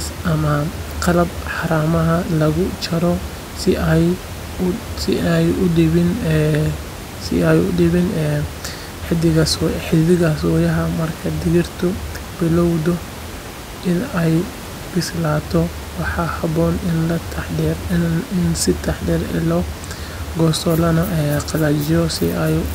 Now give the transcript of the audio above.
ama qalab haramaha lagu jaro si aanay u dhibin xididka soya marka digirtu bilowdo in ay bislaato waxaa haboon in si taxaddar leh loo goosto lana qalajiyo si ay